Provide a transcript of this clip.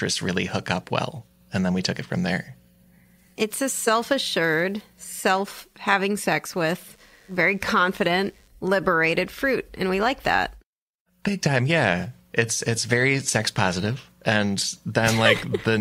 really hook up well. And then we took it from there. It's a self assured, self having sex with, very confident, liberated fruit. And we like that. Big time, yeah. It's it's very sex positive. And then like the